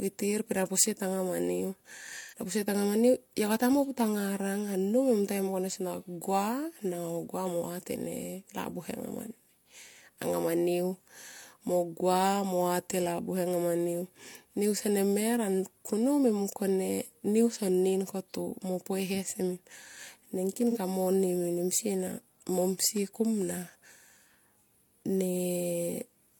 pesona posie tanga mane niu. Yokata mui mo putangarang a nnou mungtua yo mungkone so na gua mo vate ne labuhe anga ma niu, mo gua mo vate labuhe anga ma niu. Niu senemer a kunnou me mungkone niu somon in koto mo poe e he simi ne ngkin kamui mone msie komia. Ne